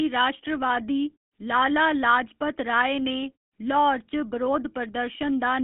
राश्ट्रवादी लाला लाजपत राय ने ल्हौर च बरोध प्रदर्शन दा